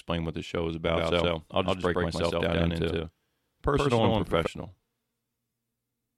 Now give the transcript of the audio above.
explain what the show is about? So I'll just break myself down into personal and professional.